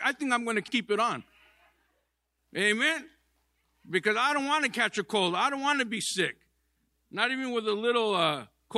I think I'm going to keep it on. Amen. Because I don't want to catch a cold. I don't want to be sick. Not even with a little uh,